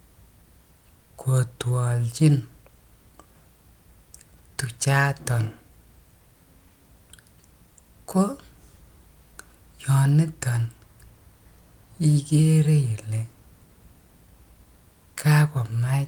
kotwolchin tuchaton, ko yoniton igere ile kakomach